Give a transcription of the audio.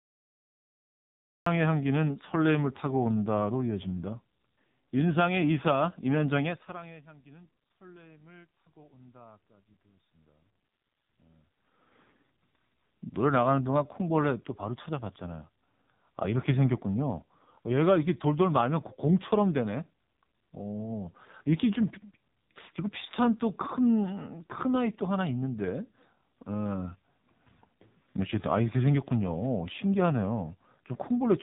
사랑의 향기는 설렘을 타고 온다로 이어집니다. 윤상의 이사, 임현정의 사랑의 향기는 설렘을 타고 온다까지 들었습니다. 네. 노래 나가는 동안 콩벌레 또 바로 찾아봤잖아요. 아, 이렇게 생겼군요. 어, 얘가 이렇게 돌돌 말면 공처럼 되네. 어, 이렇게 좀, 이거 비슷한 또 큰, 큰 아이 또 하나 있는데, 어, 어쨌든 아 이렇게 생겼군요. 신기하네요. 좀 콩벌레